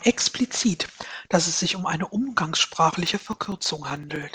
explizit, dass es sich um eine umgangssprachliche Verkürzung handelt.